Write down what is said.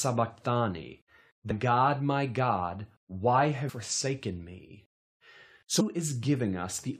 sabachthani. God, my God, why have forsaken me? So is giving us the